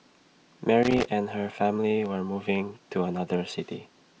Mary and her family were moving to another city